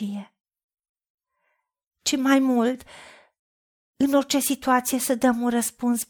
Ci mai mult, în orice situație să dăm un răspuns